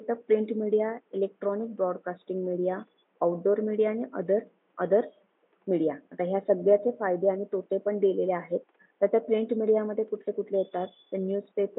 तर print media electronic broadcasting media outdoor media आणि other other media आता ह्या सगळ्याचे फायदे आणि तोटे पण दिलेले आहेत तर त्या प्रिंट मीडियामध्ये कुठले कुठले येतात तर न्यूजपेपर्स